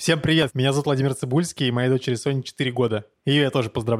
Всем привет, меня зовут Владимир Цибульский, и моей дочери Соне 4 года. ее я тоже поздравляю